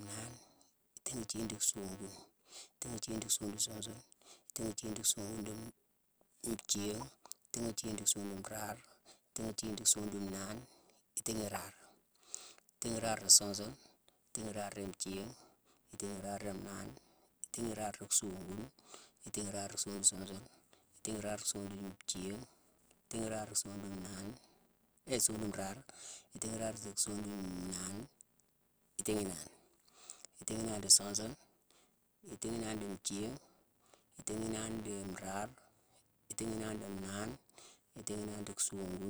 nnaane, itééghi ithiigh di songune, itééghi ithiigh di songune di suun sune, itééghi ithiigh di songune di nthiigh, itééghi ithiigh di songune di nraare, itééghi ithiigh di songune di nnaane, itééghi iraare. Itééghi iraare di suun sune, itééghi iraare di nthiigh, itééghi iraare di nnaane, itééghi iraare di songune, itééghi iraare di songune di suun sune, itééghi iraare di songune di nthiigh, itééghi iraare di songune di nnaane, songune nraare, itééghi iraare di songune di nnaane, itééghi inaane. Itééghi inaane di suun sune, itééghi inaane di nthiigh, itééghi inaane di nraare, itééghi inaane di nnaane, itééghi inaane di songune,